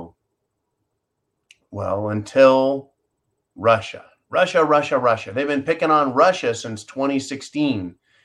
Well, until Russia. Russia, Russia, Russia. They've been picking on Russia since 2016